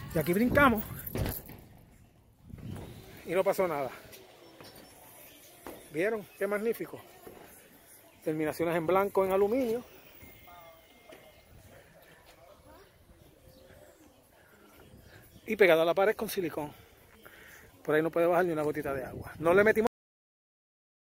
Y aquí brincamos y no pasó nada. ¿Vieron? Qué magnífico. Terminaciones en blanco en aluminio. Y pegado a la pared con silicón. Por ahí no puede bajar ni una gotita de agua. No le metimos